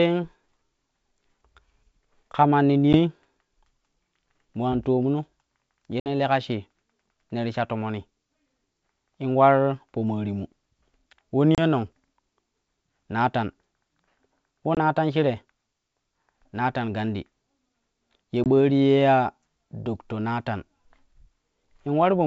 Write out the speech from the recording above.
ka manni niyoi mo an toom no yene leka shii ne ti sha tomomonii, in ular po maari mu, ulo niyo nang, nathan ulo nathan shire nathan gandi ye ɓooi ti ye ya dr. Nathan in ular po